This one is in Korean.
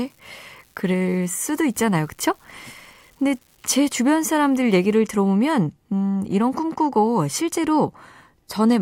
그럴 수도 있잖아요, 그쵸? 근데 제 주변 사람들 얘기를 들어보면, 음, 이런 꿈꾸고 실제로 전에